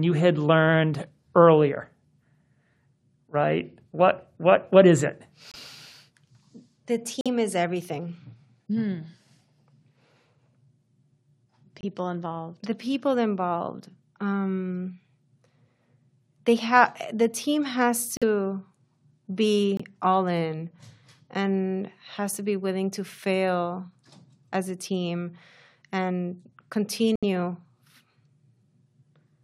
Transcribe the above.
you had learned earlier, right? What what what is it? The team is everything. Hmm. people involved, the people involved, um, they have the team has to be all in and has to be willing to fail as a team and continue